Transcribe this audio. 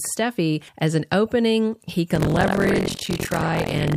Steffy as an opening he can leverage to try and